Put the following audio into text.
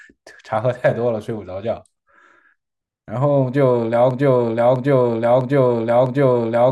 茶喝太多了，睡不着觉。然后就聊